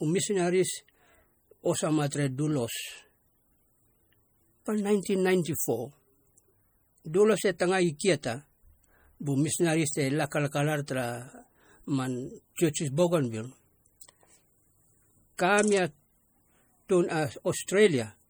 u misinaris i osa ma tere dulos, pal nineteen ninety four. Dulos e tangai kieta bu misinaris te la kalakalar tara man tsiotsi bougainville. ka mia toun aus- australia